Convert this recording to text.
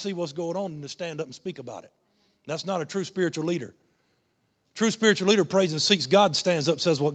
see what's going on and to stand up and speak about it. That's not a true spiritual leader. True spiritual leader prays and seeks God, stands up, says what God